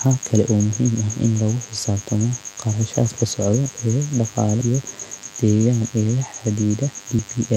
kale oo muhiim ah in lagu xisaabtamo kharashaadka socda ee dhaqaale iyo deegaan ee la xidhiidha DPL.